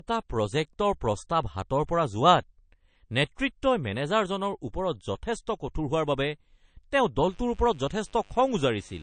এটা প্ৰজেক্টৰ প্ৰস্তাৱ হাতৰ পৰা যোৱাত নেতৃত্বই মেনেজাৰজনৰ ওপৰত যথেষ্ট কঠোৰ হোৱাৰ বাবে তেওঁ দলটোৰ ওপৰত যথেষ্ট খং উজাৰিছিল।